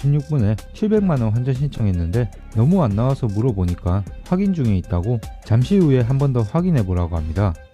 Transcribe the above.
46분에 700만원 환전 신청했는데 너무 안 나와서 물어보니까 확인 중에 있다고 잠시 후에 한 번 더 확인해보라고 합니다.